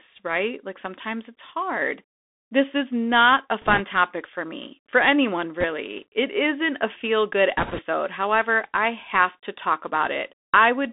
right? Like sometimes it's hard. This is not a fun topic for me, for anyone really. It isn't a feel good episode. However, I have to talk about it. I would